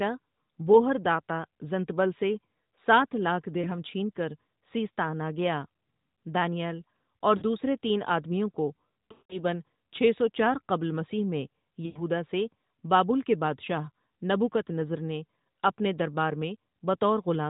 بوہر دعتہ زنتبل سے سات لاکھ درھم چھین کر سیستان آ گیا دانی ایل اور دوسرے تین آدمیوں کو تقریباً چھ سو چار قبل مسیح میں یہوداہ سے بابل کے بادشاہ نبو کدنضر نے اپنے دربار میں بطور غلام